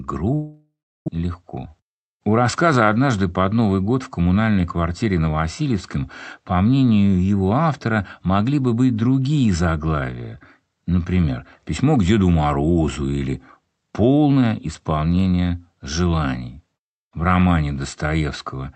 Грустно и легко. У рассказа «Однажды под Новый год в коммунальной квартире на Васильевском», по мнению его автора, могли бы быть другие заглавия. Например, «Письмо к Деду Морозу» или «Полное исполнение желаний». В романе Достоевского